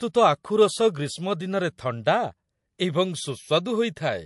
ପ୍ରସ୍ତୁତ ଆଖୁ ରସ ଗ୍ରୀଷ୍ମ ଦିନରେ ଥଣ୍ଡା ଏବଂ ସୁସ୍ୱାଦୁ ହୋଇଥାଏ।